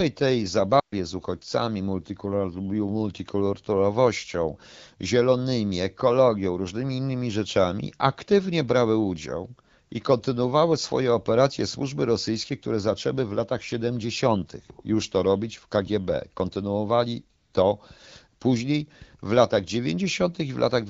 tej zabawie z uchodźcami, multikulturowością, zielonymi, ekologią, różnymi innymi rzeczami, aktywnie brały udział i kontynuowały swoje operacje służby rosyjskie, które zaczęły w latach 70. już to robić w KGB. Kontynuowali to później w latach 90. i w latach